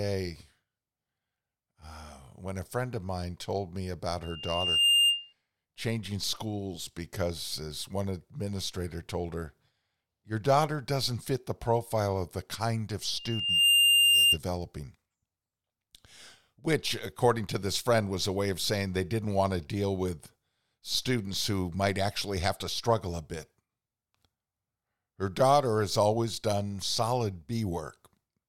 today uh, when a friend of mine told me about her daughter changing schools because, as one administrator told her, your daughter doesn't fit the profile of the kind of student we are developing which, according to this friend, was a way of saying they didn't want to deal with students who might actually have to struggle a bit. Her daughter has always done solid B work,